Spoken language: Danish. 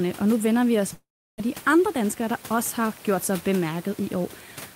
og nu vender vi os af de andre danskere, der også har gjort sig bemærket i år.